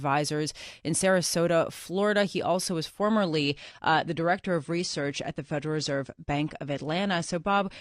Advisors in Sarasota, Florida. He also was formerly the Director of Research at the Federal Reserve Bank of Atlanta. So, Bob,